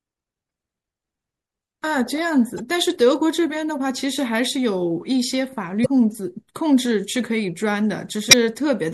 啊，这样子。但是德国这边的话，其实还是有一些法律控制控制是可以钻的，只是特别